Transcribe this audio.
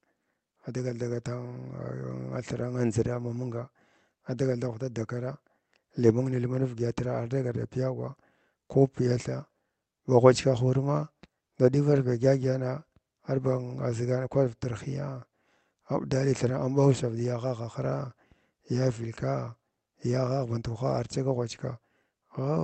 adagal dagatan ahn athira ndʒiɗa ma munga adagal da ghuda dakarh li mung nalman ivədyatra ar dagal da piyagwa ko piya thas wa ghwachkah wur ma ndʒa ɗuvars badya dyana ar ban aʒigana kwar viti hiiya a arda lithirna amɓa ushav diya ghaghahra ya valka ya ghagh band kwah ar dʒaha ghwachika gha